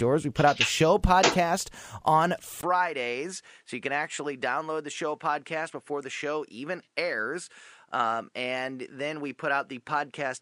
Outdoors. We put out the show podcast on Fridays, so you can actually download the show podcast before the show even airs. Um, and then we put out the podcast